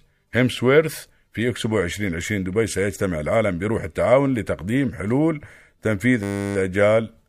هيمسويرث في اكسبو 2020 دبي سيجتمع العالم بروح التعاون لتقديم حلول تنفيذ أجال